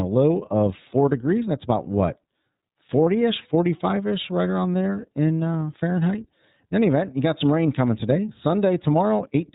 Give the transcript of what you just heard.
a low of 4 degrees. That's about what? 40 ish, 45 ish, right around there in uh, Fahrenheit. In any event, you got some rain coming today. Sunday, tomorrow, 8